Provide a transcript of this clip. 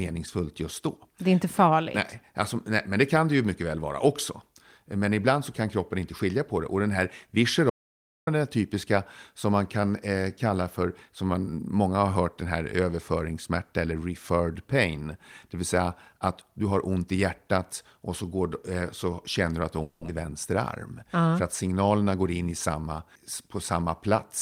meningsfullt just då. Det är inte farligt. Nej, alltså, nej, men det kan det ju mycket väl vara också. Men ibland så kan kroppen inte skilja på det. Och den här viscerala, man den här typiska som man kan eh, kalla för, som man, många har hört den här överföringssmärta eller referred pain. Det vill säga att du har ont i hjärtat och så, går, eh, så känner du att du har i vänster arm. Uh -huh. För att signalerna går in i samma, på samma plats